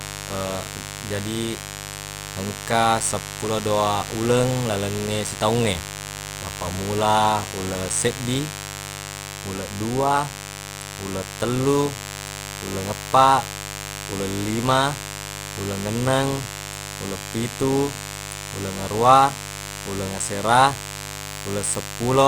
jadi engka seppulo dua uleng lalengnge sitaungnge mappammula ulesseddi, uleddua, ulettellu, uleng eppa, ulellima, uleng enneng, uleppitu, uleng aruwa, uleng asera, ulesseppulo,